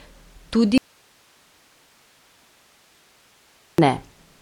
Tudi ne.